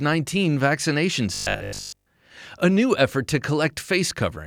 19 vaccination status. A new effort to collect face coverings,